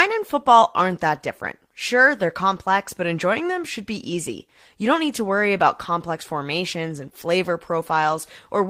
and football aren't that different. Sure, they're complex, but enjoying them should be easy. You don't need to worry about complex formations and flavor profiles or